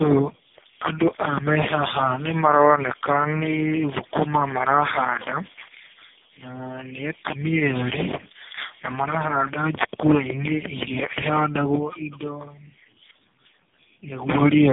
ũyũ, andũ aya me haha nĩ maroneka nĩ thũkũma marahanda na nĩ atumia erĩ na marahanda njukua-inĩ ĩrĩa ĩhandagwo indo, nĩguo ria